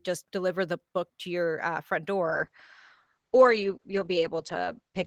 just deliver the book to your uh, front door or you you'll be able to pick